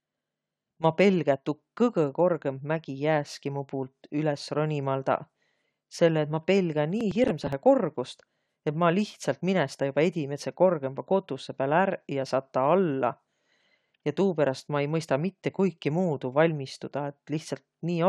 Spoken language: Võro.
Ma pelgä, et tuu kõgõ korgõmb mägi jääski mu puult üles ronimaldaq, selle et ma pelgä nii hirmsahe korgust, et ma lihtsält minestä joba edimädse korgõmba kotusõ pääl ärq ja sata alla. Ja tuuperäst ma ei mõistaq mitte kuigimuudu valmistudaq. Et lihtsält nii